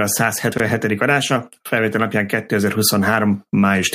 177. adása, felvétel napján 2023. május